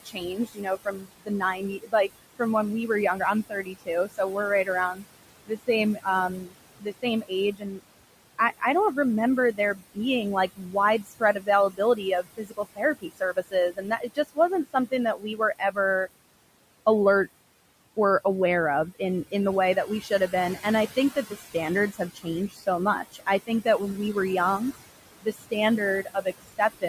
changed, you know, from the 90 like from when we were younger. I'm 32, so we're right around the same um the same age and I, I don't remember there being like widespread availability of physical therapy services and that it just wasn't something that we were ever alert were aware of in in the way that we should have been and i think that the standards have changed so much i think that when we were young the standard of acceptance